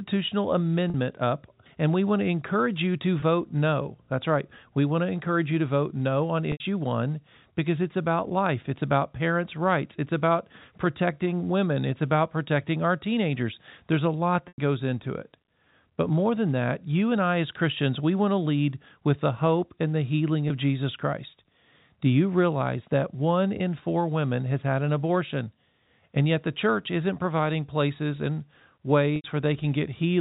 constitutional amendment up and we want to encourage you to vote no. That's right. We want to encourage you to vote no on issue one because it's about life. It's about parents' rights. It's about protecting women. It's about protecting our teenagers. There's a lot goes into it. But more than that, you and I, as Christians, we want to lead with the hope and the healing of Jesus Christ. Do you realize that one in four women has had an abortion? And yet the church isn't providing places and ways for they can get healing